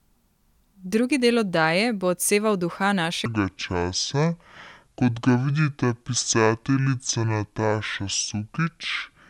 Drugi del oddaje bo odseval duha našega časa, kot ga vidita pisateljica Nataša Sukič